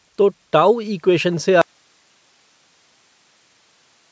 तो tau equation से में